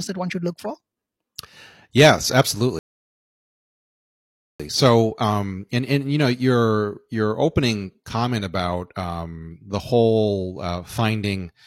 that one should look for Yes, absolutely. So, um, and and you know your your opening comment about um, the whole uh, finding,